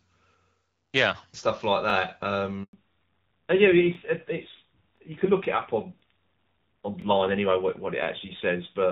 Yeah, stuff like that. Um, yeah, it's, it's you can look it up on online anyway what, what it actually says. But